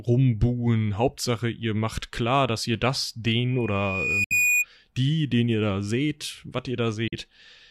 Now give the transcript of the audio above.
rumbuhen. Hauptsache, ihr macht klar, dass ihr das, den oder ähm, die, den ihr da seht, was ihr da seht,